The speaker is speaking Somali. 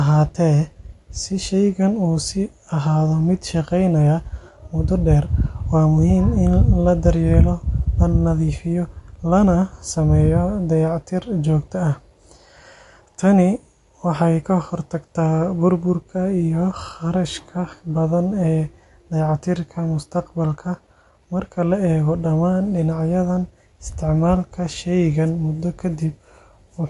ahaatee, si shaygani u sii ahaado mid shaqeynaya muddo dheer, waa muhiim in la daryeelo, la nadiifiyo, lana sameeyo dayactir joogto ah. Tani waxay ka hortagtaa burburka iyo kharashka badan ee dayactirka mustaqbalka. Marka la eego dhammaan dhinacyadan, isticmaalka shaygan muddo ka dib